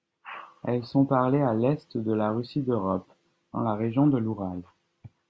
Elles sont parlées à l'est de la Russie d'Europe, dans la région de l'Oural.